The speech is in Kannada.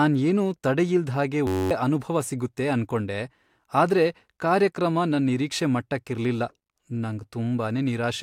ನಾನ್ ಏನೂ ತಡೆಯಿಲ್ದ್ಹಾಗೆ ಅನುಭವ ಸಿಗುತ್ತೆ ಅನ್ಕೊಂಡೆ, ಆದ್ರೆ ಕಾರ್ಯಕ್ರಮ ನನ್ ನಿರೀಕ್ಷೆ ಮಟ್ಟಕ್ಕಿರ್ಲಿಲ್ಲ, ನಂಗ್ ತುಂಬಾನೇ ನಿರಾಶೆ